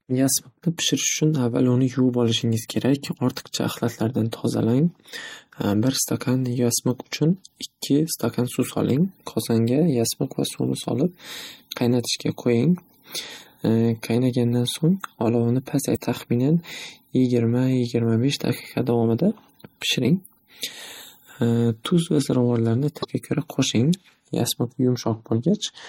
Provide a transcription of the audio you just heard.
Yasmiqni pishirish uchun avval uni yuvib olishingiz kerak. Ortiqcha ahlatlardan tozalang. Bir stakan yasmiq uchun ikki stakan suv soling qozonga yasmiq va suvni solib qaynatishga qo'ying. Qaynagannan so'ng olovni pasaytiring tahminan yigirma, yigirma besh daqiqa davomida pishiring. Tuz va ziravorlarni tabga ko'ra qo'shing. Yasmiq yumshoq bo'lgach,